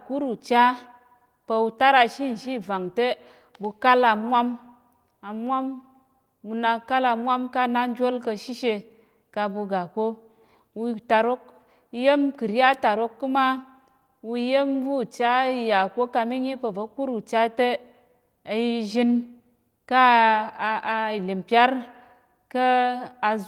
kur ucha pa̱ utar ashi nzhi ivang te ɓu kal amwam amwam ɓunak kal amwam ka nanjol kashishe kaɓu ga ko utarok iyemka̱ri ma iyem vu cha iya ko kami nyi pa̱ uza kur ucha te izhin ka a inimpyár ka̱